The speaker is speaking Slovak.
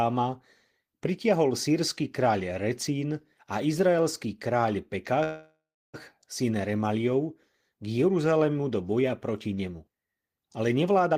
Jotáma, pritiahol sírsky kráľ Recín a izraelský kráľ Pekach, syn Remaliov, k Jeruzalému do boja proti nemu. Ale nevládali